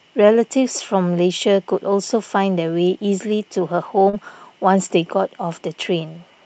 relatives from Malaysia could also find their way easily to her home once they got off the train